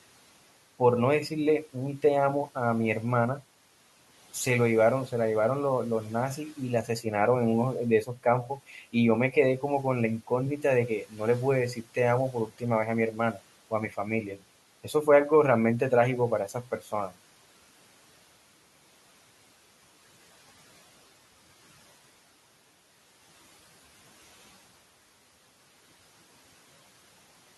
por no decirle un te amo a mi hermana, se lo llevaron, se la llevaron lo- los nazis y la asesinaron en uno de esos campos y yo me quedé como con la incógnita de que no le pude decir te amo por última vez a mi hermana o a mi familia. Eso fue algo realmente trágico para esas personas.